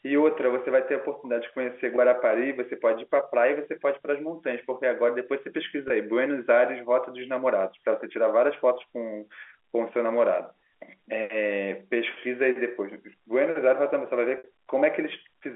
E outra, você vai ter a oportunidade de conhecer Guarapari, você pode ir para a praia e você pode ir para as montanhas, porque agora depois você pesquisa aí, Buenos Aires, Rota dos Namorados, para você tirar várias fotos com, com o seu namorado. É, pesquisa aí depois. Buenos Aires, Rota dos Namorados, você vai ver como é que eles